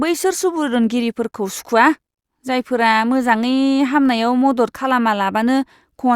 बैसोर सुबुरुनगिरिफोरखौ सुखुया, जायफोरा मोजाङै हामनायाव मदद खालामालाबानो